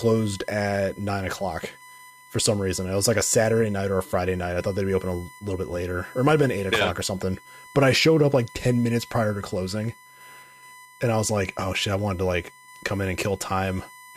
closed at nine o'clock for some reason. It was like a Saturday night or a Friday night. I thought they'd be open a little bit later, or it might have been eight o'clock or something. But I showed up like ten minutes prior to closing, and I was like, "Oh shit!" I wanted to like come in and kill time